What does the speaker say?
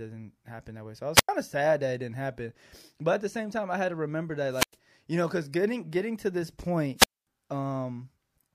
doesn't happen that way. So I was kind of sad that it didn't happen, but at the same time, I had to remember that you know because getting getting to this point, um,